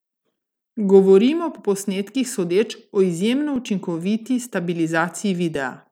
Govorimo, po posnetkih sodeč, o izjemno učinkoviti stabilizaciji videa.